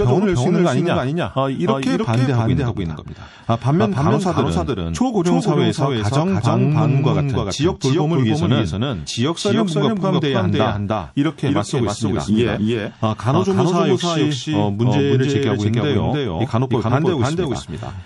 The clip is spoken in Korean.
독자적으로 병원을 낼 수 있는 거 아니냐. 어, 이렇게 반대하고 있는 겁니다. 아, 반면 간호사들은 초고령 사회에서 가정 방문과 같은 지역 돌봄을 위해서는 지역 설는 뭔가 포함돼야 한다 이렇게 맞서고 있습니다. 예. 아, 간호조무사 역시 어, 문제를 제기하고 있는데요. 이 간호법에 반대하고 있습니다.